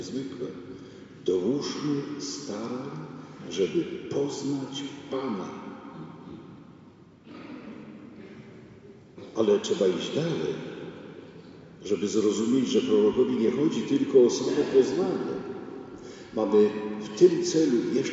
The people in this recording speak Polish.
niezwykłe. Dołóżmy starań, żeby poznać Pana. Ale trzeba iść dalej żeby zrozumieć, że prorokowi nie chodzi tylko o samo poznanie. Mamy w tym celu jeszcze